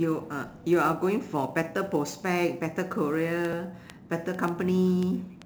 you uh you are going for better prospect better career better company